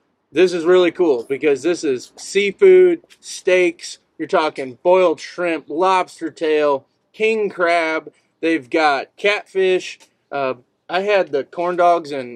This is really cool because this is seafood, steaks. You're talking boiled shrimp, lobster tail, king crab. They've got catfish. Uh, I had the corn dogs and,